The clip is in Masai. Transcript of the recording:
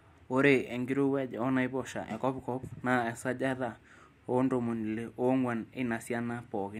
Ore enkirowuajata oo naiposha e kopikop naa esajata e 64%eina siana pookin.